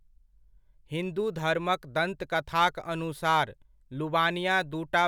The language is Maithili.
हिन्दू धर्मक दन्तकथाक अनुसार, लुवानिया दूटा